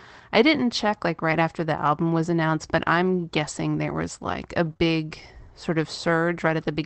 I didn't check like right after the album was announced, but I'm guessing there was like a big sort of surge right at the